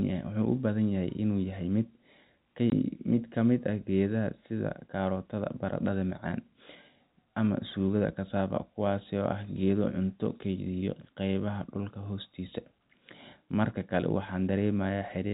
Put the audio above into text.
yahay in uu yahay mid ka mid ah geedaha sida karootada, barandhada macaan , ama suugada cassava, kuwaas oo ah geedo cunto ku keydiya qaybaha dhulka hoostiisa ah. Marka kale, waxaan dareemayaa xiriirka